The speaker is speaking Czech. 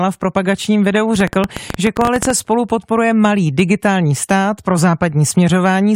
v propagačním videu řekl, že koalice spolu podporuje malý digitální stát pro západní směřování